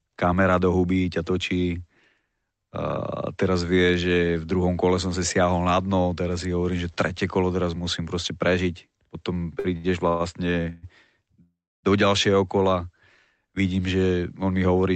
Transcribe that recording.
kamera do huby ťa točí, uh, teraz vie, že v druhom kole som si siahol na dno, teraz si hovorím, že tretie kolo teraz musím proste prežiť, potom prídeš vlastne do ďalšieho kola, vidím, že on mi hovorí,